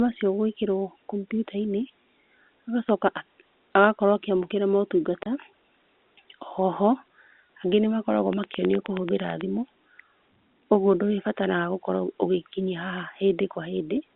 macio gwĩkĩrwo kompiuta-inĩ, agacoka agakorwo akĩamũkĩra motungata. O ho angĩ nĩ makoragwo makĩonio kũhũthĩra thimũ o, ũguo ndũrĩbataraga gũkorwo ũgĩkinyia haha hĩndĩ kwa hĩndĩ,